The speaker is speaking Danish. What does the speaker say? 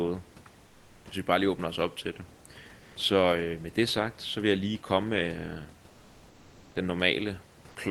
noget, hvis vi bare lige åbner os op til det. Så øh, med det sagt, så vil jeg lige komme med øh, den normale